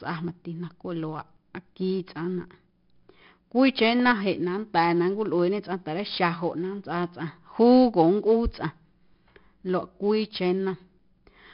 mati na cweꞌ luaaꞌ aquii tsꞌaⁿnaꞌ cwiicheⁿ nnom jeꞌ na nnda̱a̱ na nncwilꞌueeꞌñe tsꞌaⁿ ta̱reixa joꞌ na nntsꞌaa tsꞌaⁿ jugo nncꞌuu tsꞌaⁿ luaꞌ cwiicheⁿ nnom